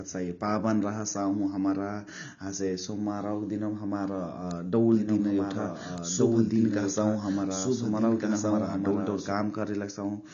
कह्सइ पाबन रह्सहु हमरा। हसे सोमराउ दिनवा हमार दउल दिन यउठा सुभ दिन कह्सहु हमरा । सोमराउ दिनवा हमार दउल दउल काम करे लग्सहु,